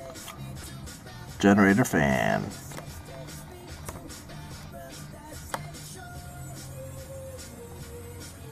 Generator fan.